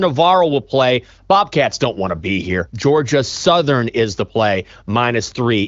Navarro, will play. Bobcats don't want to be here. Georgia Southern is the play, minus three